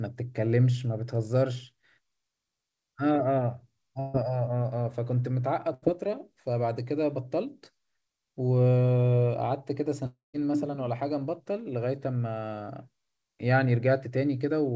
ما بتتكلمش ما بتهزرش اه اه اه اه اه, آه. فكنت متعقد فترة فبعد كده بطلت وقعدت كده سنتين مثلا ولا حاجة مبطل لغاية اما يعني رجعت تاني كده